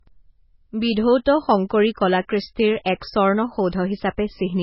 বিধৌত শংকৰী কলা কৃষ্টিৰ এক স্বৰ্ণসৌধ হিচাপে